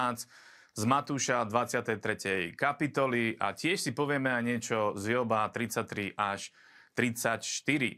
z Matúša 23. kapitoly a tiež si povieme aj niečo z Joba 33 až 34.